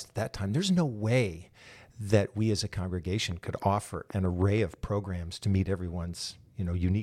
at that time there's no way that we as a congregation could offer an array of programs to meet everyone's you know unique